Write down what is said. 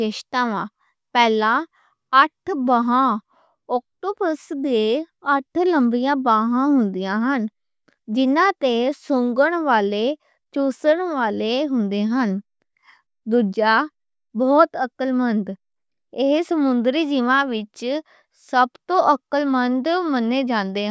وِشیشتاں ہن۔ پہلا، انہاں دے بازواں تے سنگن آلے چُوسن آلے ہن۔ دوجا، بہتاں عقل مند اے، سمندری جانداراں وچ سَب توں عقلمند مَنے جاندے